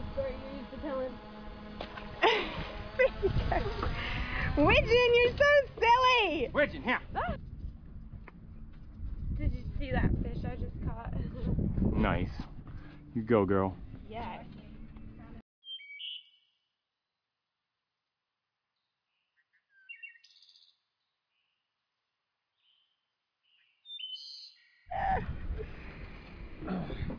the story you used to Widgeon, you're so silly! Widgeon, here. Ah see that fish I just caught. nice. You go, girl. Yes.